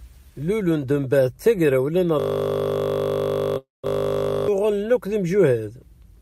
Lulen-d mbeɛd tagrawla n uɣalen akk imjuhad.